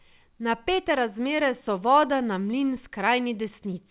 Napete razmere so voda na mlin skrajni desnici.